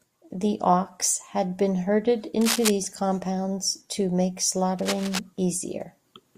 The Auks had been herded into these compounds to make slaughtering easier.